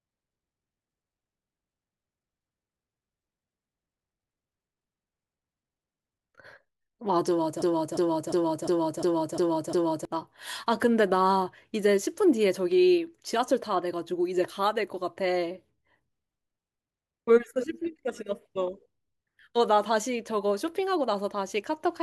맞아, 맞아. 봐야겠다. 아, 근데 나 이제 10분 뒤에 저기 지하철 타야 돼가지고 이제 가야 될 것 같아. 벌써 10분이나 지났어. 어, 나 다시 저거 쇼핑하고 나서 다시 카톡